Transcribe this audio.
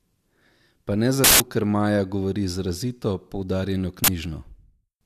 Pa ne zato, ker Maja govori izrazito, poudarjeno knjižno.